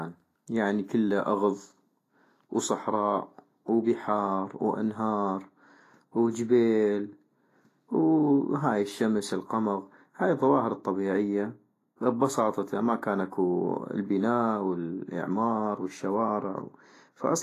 - يعني كلا اغض وصحراء وبحار وانهار وجبيل وو هاي الشمس القمغ ، هاي الظواهر الطبيعية ابساطتا - ما كان اكو البناء والاعمار والشوارع - فاصل